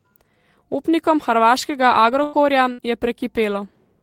Upnikom hrvaškega Agrokorja je prekipelo.